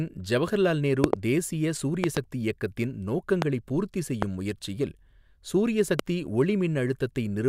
ஜவஹர்லால் நேரு தேசிய சூரிய சக்தி இயக்கத்தின் நோக்கங்களைப் பூர்த்தி செய்யும் முயற்சியில் சூரிய சக்தி ஒளிமின்னழுத்தத்தை